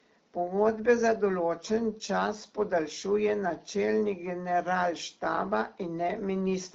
pogodbe za določen čas podaljšuje načelnik generalštaba in ne ministrstvo.